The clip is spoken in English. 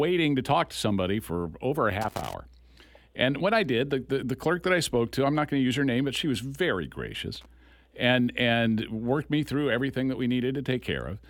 waiting to talk to somebody for over a half hour. And when I did, the, the, the clerk that I spoke to, I'm not going to use her name, but she was very gracious and and worked me through everything that we needed to take care of.